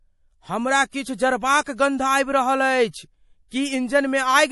हमरा किछु जरबाक गन्ध आबि रहल अछि। की इंजनमे आगि